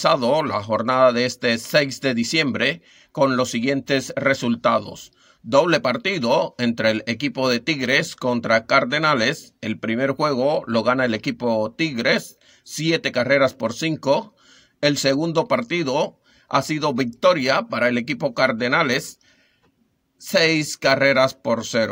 la jornada de este 6 de diciembre con los siguientes resultados. Doble partido entre el equipo de Tigres contra Cardenales. El primer juego lo gana el equipo Tigres, 7 carreras por 5. El segundo partido ha sido victoria para el equipo Cardenales, 6 carreras por 0.